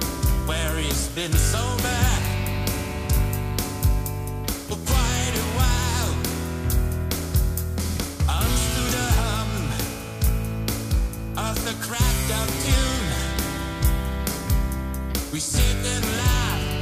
Where he's been so knocked out tune. We sing and laugh.